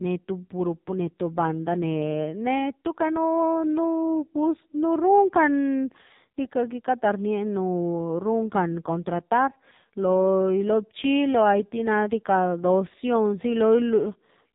neto puro to banda ne neto no no os no ronkan ika ka ta rieindo runkan kon tratar loi lob chi ai ti nadikab losion si nad